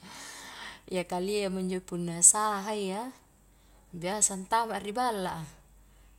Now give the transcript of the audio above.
iya kalia mo injo punna sahayya, biasa antama ri balla